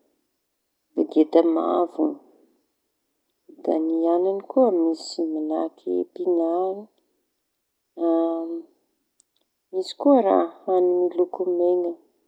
bageda mavo; da ny añanañy koa misy mañahaky epinara. A misy koa raha miloko meña